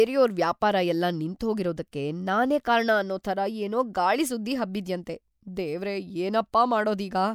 ಬೇರ್ಯೋರ್‌ ವ್ಯಾಪಾರ ಎಲ್ಲ ನಿಂತ್ಹೋಗ್ತಿರೋದಕ್ಕೆ ನಾನೇ ಕಾರಣ ಅನ್ನೋ ಥರ ಏನೋ ಗಾಳಿ ಸುದ್ದಿ ಹಬ್ಬಿದ್ಯಂತೆ, ದೇವ್ರೇ! ಏನಪ್ಪಾ ಮಾಡೋದೀಗ?!